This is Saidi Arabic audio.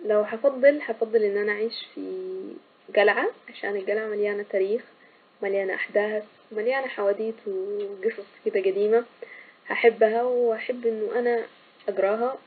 لو هفضل هفضل ان انا اعيش في قلعة عشان القلعة مليانة تاريخ مليانة احداث ومليانة حواديت وقصص كدا قديمة احبها واحب انه انا اقراها